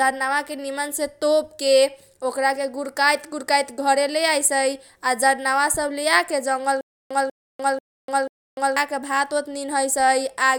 जरनावा के निमनसे तोपके ओकरा के गुरकाइत गुरकाइत घरे लेआइसै। आ जरनावा सब लेआके जंगल जराके भात ओत निनैसै, आगी